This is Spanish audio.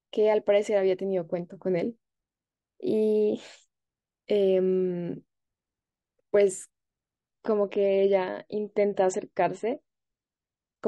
que al parecer había tenido cuento con él y em, pues como que ella intenta acercarse